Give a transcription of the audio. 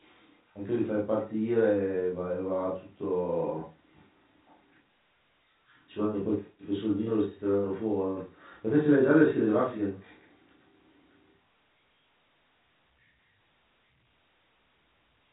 anche lì fai partire e va, e va tutto ci guadagni qualche soldino lo ti tirano fuori. La te se l'hai già le schede grafiche?